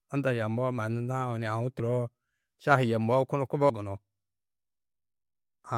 unda yammoó mannu nau ni aũ tigiroo šahi yemoó kunu kubogo gunú.